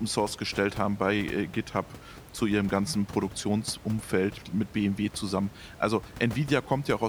Source gestellt haben bei äh, GitHub zu ihrem ganzen Produktionsumfeld mit BMW zusammen. Also Nvidia kommt ja auch aus